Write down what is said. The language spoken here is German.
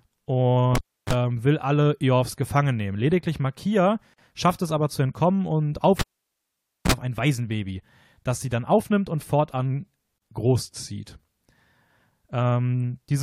und ähm, will alle Eorfs gefangen nehmen. Lediglich Makia schafft es aber zu entkommen und auf auf ein Waisenbaby, das sie dann aufnimmt und fortan großzieht. Ähm, dieses